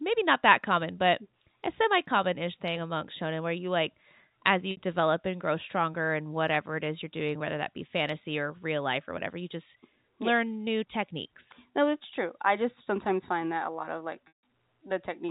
maybe not that common, but a semi-common-ish thing amongst shonen, where you like, as you develop and grow stronger and whatever it is you're doing, whether that be fantasy or real life or whatever, you just yeah. learn new techniques. No, it's true. I just sometimes find that a lot of like the techniques